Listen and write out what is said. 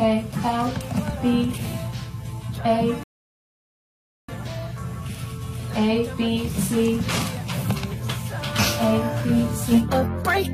K L B A a B C. A B C.